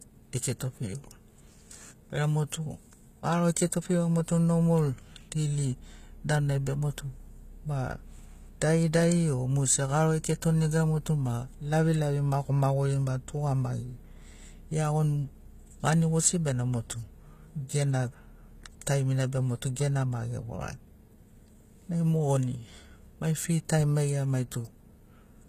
eketo firigoni. Bena motu, garo eketofirigoni motu nomol deili danunai be motu ma daridari o mogesina garo eketoni neganai mo tu ma lavilavi magomagori ma tugamagiri iagoni ganigosi bena motu gena taimina be motu gena ma gegorani. Nai mogoni mai fri taim maiga maitu